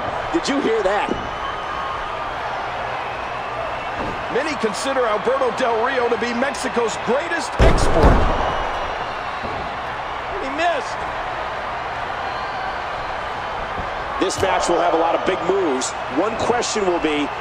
did you hear that? Many consider Alberto Del Rio to be Mexico's greatest export. And he missed. This match will have a lot of big moves. One question will be,